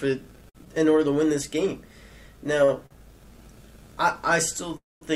for in order to win this game. Now, I, I still think